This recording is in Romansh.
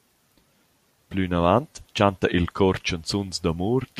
Plünavant chanta il cor chanzuns d’amur